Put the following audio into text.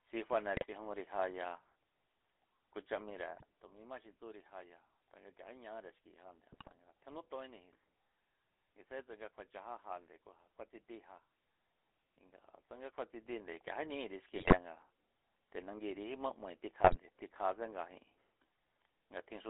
sifane ts'ijúnri ja ya kucha m'íre tumíma xitsúri jaya tanga k'iají ña'áre xkijande ngat'a nga ja tjinitóinisa nguisaji tsanga kjua chajá jande ku ja tsití ja kui nga tsanga kjua tsití nde k'iajíni'íri xkiya nga nde nanguirijíma jma m'ae tikjande tikjatse nga ijin nga tjin